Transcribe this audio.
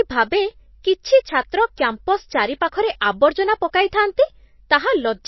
ଭାବେ କିଛି ଛାତ୍ର କ୍ୟାମ୍ପସ ଚାରିପାଖରେ ଆବର୍ଜନା ପକାଇ ଥାଆନ୍ତି, ତାହା